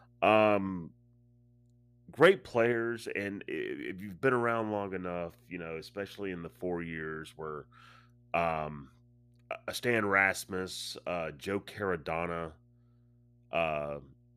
Um, great players, and if you've been around long enough, you know, especially in the four years where um, Stan Rasmus, uh, Joe Caradonna, uh,